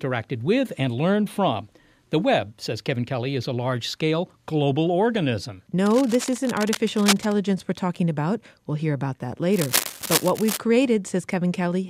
interacted with and learned from. The web, says Kevin Kelly, is a large scale global organism. No, this isn't artificial intelligence we're talking about. We'll hear about that later. But what we've created, says Kevin Kelly,